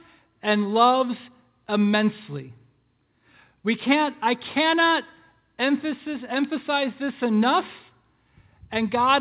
and loves immensely. We can't, I cannot emphasis, emphasize this enough, and God,